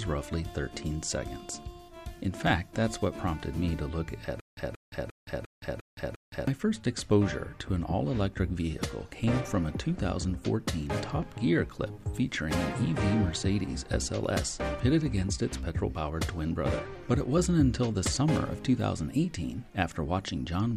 roughly 13 seconds. In fact, that's what prompted me to look at My first exposure to an all electric vehicle came from a 2014 Top Gear clip featuring an EV Mercedes SLS pitted against its petrol powered twin brother. But it wasn't until the summer of 2018, after watching John